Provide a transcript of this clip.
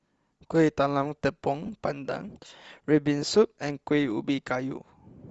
Kueh Talam Tepong Pandan Red Bean Soup and Kuih Ubi Kayu